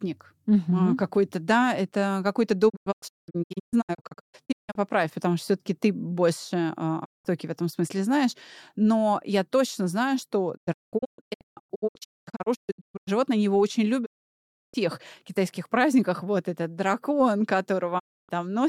угу. какой-то, да, это какой-то добрый волшебник. Я не знаю, как ты меня поправь, потому что все-таки ты больше а, Востоке в этом смысле знаешь. Но я точно знаю, что дракон это очень хороший, добрый животное, они его очень любят, всех китайских праздниках вот этот дракон, которого там